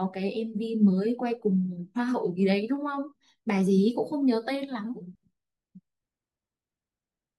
cái MV mới quay cùng hoa hậu gì đấy đúng không bài gì cũng không nhớ tên lắm